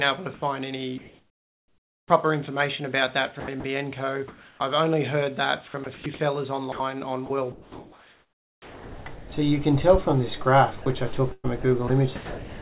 able to find any proper information about that from NBN Co. I've only heard that from a few fellas online on Whirlpool. So you can tell from this graph, which I took from a Google image search,